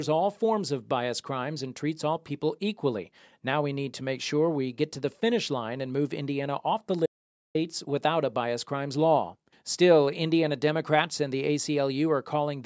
all forms of bias crimes and treats all people equally. Now we need to make sure we get to the finish line and move Indiana off the list states without a bias crimes law. Still, Indiana Democrats and the ACLU are calling